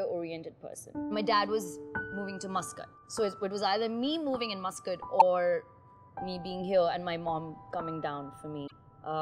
career-oriented person. My dad was moving to Muscat. So it was either me moving in Muscat or me being here and my mom coming down for me,